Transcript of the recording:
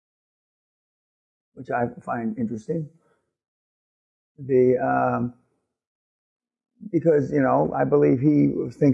which I find interesting. The um, because you know I believe he thinks